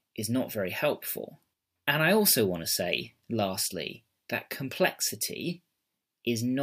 is not very helpful. And I also want to say, lastly, that complexity is not